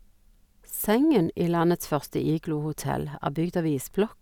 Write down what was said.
Sengen i landets første igloo-hotell er bygd av isblokker,